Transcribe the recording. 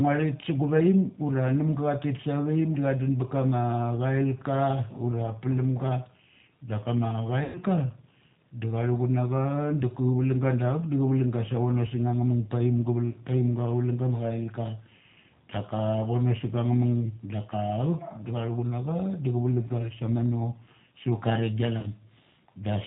ngua thet su gi vaim ura numga chatet sa vaim da cha thuchunnacha ka vlung ga savono sung angngamunng paim gavalung paimga chavalung gama cailka. Daka vono sunga cha mung. Deka auk da cha thuchun na cha da sha vulunggga sa mano savatka arringi athum. Da